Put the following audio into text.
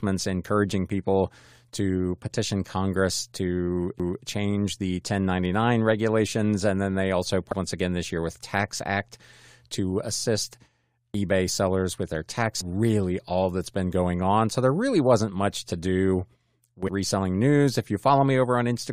encouraging people to petition Congress to change the 1099 regulations, and then they also partnered once again this year with TaxAct to assist – eBay sellers with their taxes, really all that's been going on. So there really wasn't much to do with reselling news. If you follow me over on